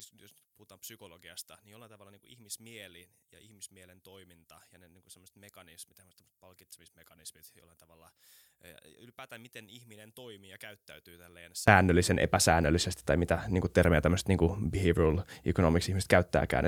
siis jos puhutaan psykologiasta, niin jollain tavalla niin kuin ihmismieli ja ihmismielen toiminta ja ne niin kuin semmoiset mekanismit, tämmöiset palkitsemismekanismit jollain tavalla, eh, ylipäätään miten ihminen toimii ja käyttäytyy tälleen säännöllisen, epäsäännöllisesti tai mitä niin kuin termejä tämmöiset niin kuin behavioral economics ihmiset käyttääkään.